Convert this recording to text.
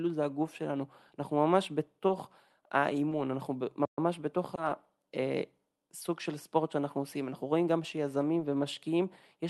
זה הגוף שלנו, אנחנו ממש בתוך האימון, אנחנו ממש בתוך ה... אה, סוג של ספורט שאנחנו עושים, אנחנו רואים גם שיזמים ומשקיעים, יש